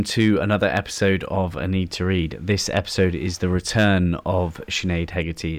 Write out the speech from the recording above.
to another episode of A Need to Read. This episode is the return of Sinead Hegarty.